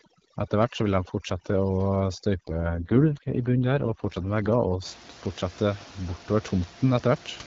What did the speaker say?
Etter hvert så vil dem fortsette å støype gulv i bunn der og fortsette med vegger og s fortsette bortover tomten etter hvert.